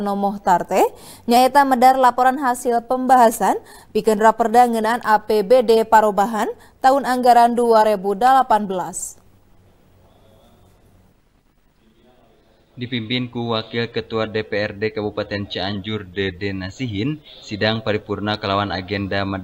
Mohtarte teh nyaeta medar laporan hasil pembahasan pikeun raperda ngeunaan APBD parobahan tahun anggaran 2018. dipimpin ku Wakil Ketua DPRD Kabupaten Cianjur Dede Nasihin, sidang paripurna kelawan agenda medar